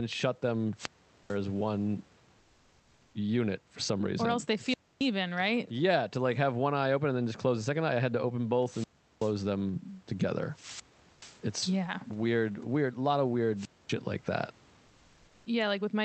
then shut them as one unit for some reason. Or else they uneven, right? Yeah, to like have one eye open and then just close the second eye. I had to open both close them together. It's yeah. weird, weird, a lot of weird shit like that. Yeah, like with my